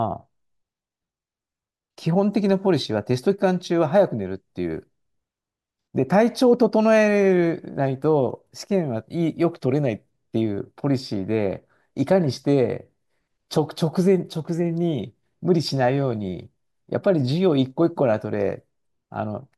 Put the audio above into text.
あ、基本的なポリシーはテスト期間中は早く寝るっていう。で、体調を整えないと試験はいいよく取れないっていうポリシーで、いかにして直、直前、直前に無理しないように、やっぱり授業一個一個の後で、あの、